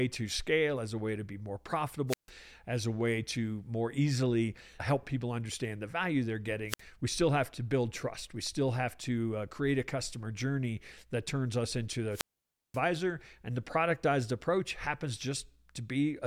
to scale, as a way to be more profitable, as a way to more easily help people understand the value they're getting, we still have to build trust. We still have to uh, create a customer journey that turns us into advisor. And the productized approach happens just to be a